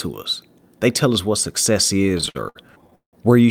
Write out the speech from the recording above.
to us. They tell us what success is or where you